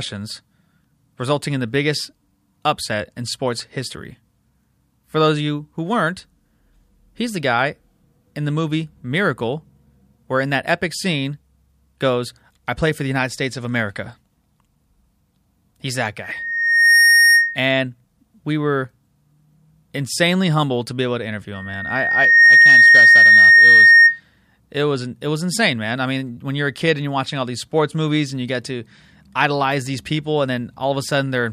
Russians, resulting in the biggest upset in sports history for those of you who weren't, he's the guy in the movie Miracle, where in that epic scene goes, I play for the United States of America. He's that guy. And we were insanely humbled to be able to interview him, man. I, I, I can't stress that enough. It was it was it was insane, man. I mean, when you're a kid and you're watching all these sports movies and you get to idolize these people and then all of a sudden they're in